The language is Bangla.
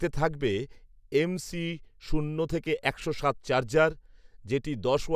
এতে থাকবে এমসি শূন্য থেকে একশো সাত চার্জার, যেটি দশ